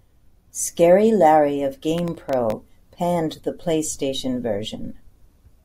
Scary Larry of "GamePro" panned the PlayStation version.